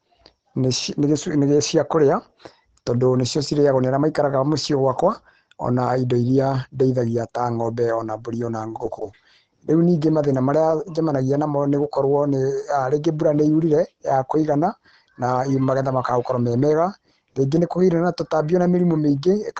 Nĩ nĩ ciakũrĩa, tondũ nĩcio cirĩagwo nĩ arĩa maikaraga mũciĩ gwakwa, ona indo iria ndĩithagia ta ng'ombe, ona mbũri ona ngũkũ. Rĩu ningĩ mathĩna marĩa njemanagia namo nĩgũkorwo nĩĩ a rĩngĩ mbura nĩyurire, yaaga kũigana, na magetha makaga gũkorwo me mega. Rĩngĩ nĩkũgĩire na tũtambi, ona mĩrimũ mĩingĩ